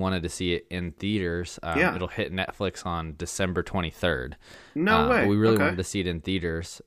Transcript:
wanted to see it in theaters. Um, yeah. it'll hit Netflix on December twenty third. No uh, way. we really okay. wanted to see it in theaters,